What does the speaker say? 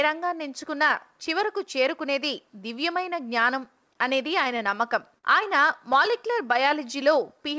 రంగాన్ని ఎంచుకున్నా చివరకు చేరుకునేది దివ్యమైన జ్ఞానం అనేది ఆయన నమ్మకం ఆయన మాలిక్యులర్ బయాలజీలో